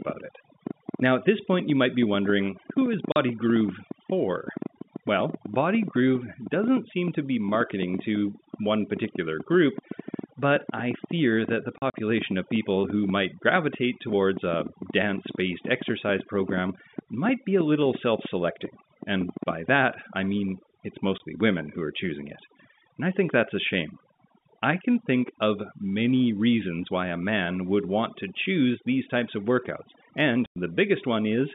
about it. Now, at this point, you might be wondering who is Body Groove for? Well, Body Groove doesn't seem to be marketing to one particular group but I fear that the population of people who might gravitate towards a dance based exercise program might be a little self selecting. And by that, I mean it's mostly women who are choosing it. And I think that's a shame. I can think of many reasons why a man would want to choose these types of workouts, and the biggest one is